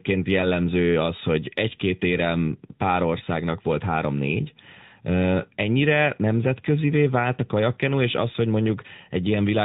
Egyébként jellemző az, hogy egy-két érem pár országnak volt három-négy ennyire nemzetközivé vált a kajakkenu, és az, hogy mondjuk egy ilyen